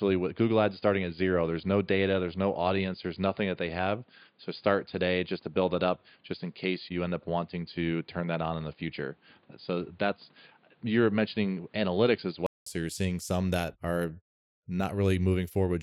with Google Ads starting at zero. There's no data, there's no audience, there's nothing that they have. So start today just to build it up, just in case you end up wanting to turn that on in the future. So that's you're mentioning analytics as well. So you're seeing some that are not really moving forward with